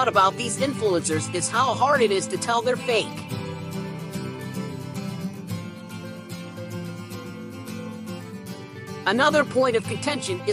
about these influencers is how hard it is to tell they're fake. Another point of contention is